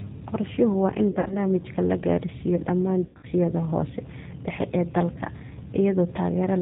Qorshuhu waa in barnaamijkan la gaadhsiiyo dhammaan dugsiyada hoose/dhexe ee dalka, iyadoo taageero